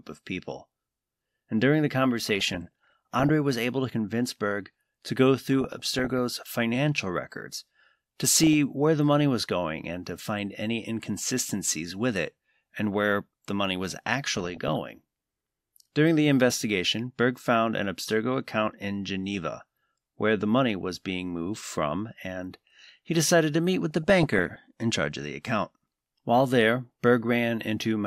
of people. And during the conversation, Andre was able to convince Berg to go through Abstergo's financial records to see where the money was going and to find any inconsistencies with it and where the money was actually going. During the investigation, Berg found an Abstergo account in Geneva where the money was being moved from, and he decided to meet with the banker in charge of the account. While there, Berg ran into